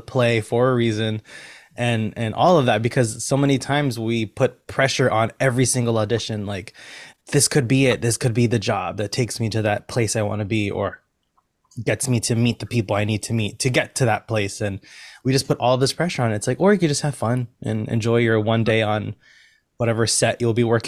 play for a reason and and all of that because so many times we put pressure on every single audition like this could be it this could be the job that takes me to that place i want to be or gets me to meet the people i need to meet to get to that place and we just put all this pressure on it. it's like or you could just have fun and enjoy your one day on whatever set you'll be working